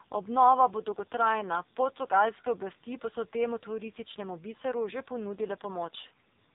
Obnova bo dolgotrajna, portugalske oblasti pa so temu turističnemu biseru že ponudile pomoč.